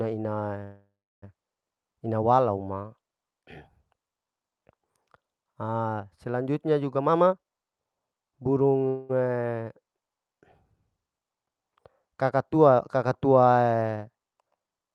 ina, ina walau ma, ha selanjutnya juga ma ma burung kaka tua, kaka tua